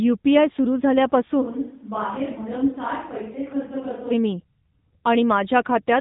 You. P. I. सुरू झाल्यापासून बाहेर भरमसाठ पैसे खर्च करतोय मी आणि माझ्या खात्यात